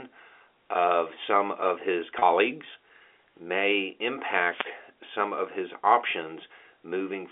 of some of his colleagues may impact some of his options moving